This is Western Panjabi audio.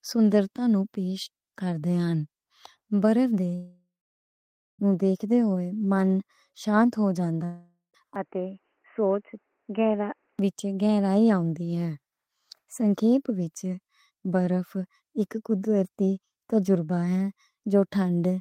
خوبصورتی نوں پیش کردے ہن۔ برف دے نوں دیکھ دے ہوئے، من شانت ہو جاندا اتے سوچ وچ گہرائی آوندی ہے۔ سنکھیپ وچ برف اک قدرتی تجربہ ہے، جو ٹھنڈ،